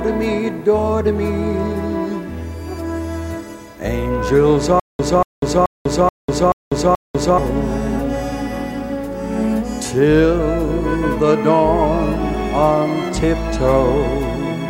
me. Angels are above till the dawn on tiptoe